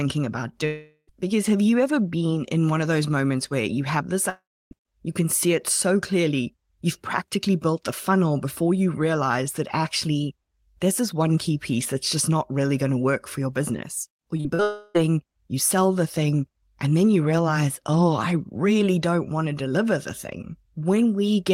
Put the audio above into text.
thinking about doing. Because have you ever been in one of those moments where you have this you can see it so clearly, you've practically built the funnel before you realize that actually this is one key piece that's just not really going to work for your business. Or you build thing, you sell the thing, and then you realize, oh, I really don't want to deliver the thing when we get